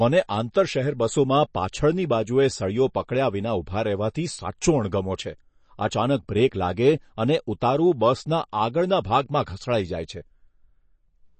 મને આંતર શહેર બસોમાં પાછળની બાજુએ સળિયો પકડ્યા વિના ઊભા રહેવાથી સાચો અણગમો છે. અચાનક બ્રેક લાગે અને ઉતારુ બસના આગળના ભાગમાં ઘસડાઈ જાય છે.